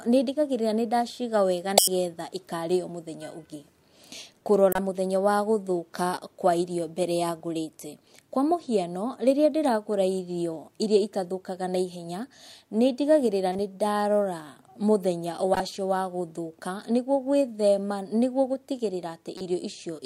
nĩ ndigagĩrĩra nĩ ndaciga wega nĩgetha ikarĩywo mũthenya ũngĩ. Kũrora mũthenya wa gũthũka kwa irio mbere ya ngũrĩte, kwa mũhiano rĩrĩa ndĩragũra irio iria itathũkaga na ihenya, nĩ ndigagĩrira nĩ ndarora mũthenya wacio wa gũthuka niguo gwithema, nĩguo gũtigĩrĩra atĩ irio icio